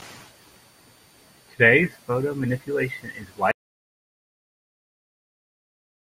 Today, photo manipulation is widely